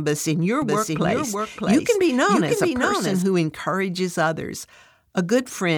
in your workplace. You can be known as a person who encourages others. A good friend,